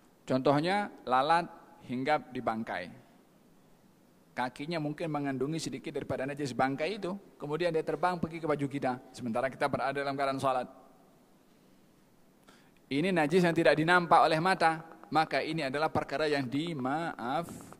contohnya lalat hinggap di bangkai kakinya mungkin mengandungi sedikit daripada najis bangkai itu, kemudian dia terbang pergi ke baju kita, sementara kita berada dalam keadaan salat. Ini najis yang tidak dinampak oleh mata, maka ini adalah perkara yang dimaafkan.